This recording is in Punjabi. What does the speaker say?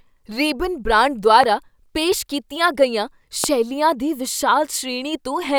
ਰੇਬਨ ਬ੍ਰਾਂਡ ਦੁਆਰਾ ਪੇਸ਼ ਕੀਤੀਆਂ ਗਈਆਂ ਸ਼ੈਲੀਆਂ ਦੀ ਵਿਸ਼ਾਲ ਸ਼੍ਰੇਣੀ ਤੋਂ